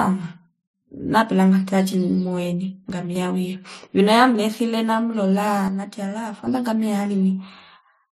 napelanga tachi nimuweni ngamia wia vino ya vilefile namlola natialafa fanda ngamia alimi